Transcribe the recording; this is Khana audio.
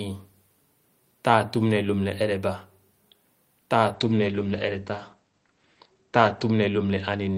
taa tüp ne lõp ne ereba, taa tüp ne lõp ne eretaa, taa tüp ne lõp ne aninya,